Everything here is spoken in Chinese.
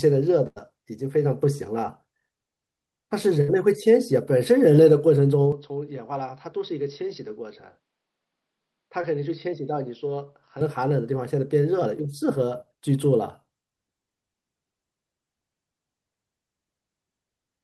现在热的已经非常不行了。它是人类会迁徙啊，本身人类的过程中，从演化来，它都是一个迁徙的过程。它肯定就迁徙到你说很寒冷的地方，现在变热了，又适合居住了。